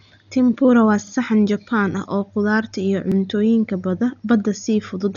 Tempura waa saxan Jabbaan ah oo khudaarta iyo cuntooyinka badda si fudud